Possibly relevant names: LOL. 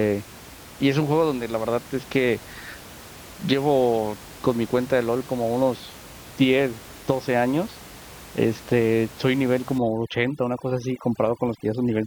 y es un juego donde la verdad es que Llevo con mi cuenta de LOL como unos diez 12 años. Este, soy nivel como ochenta una cosa así, comparado con los que ya son nivel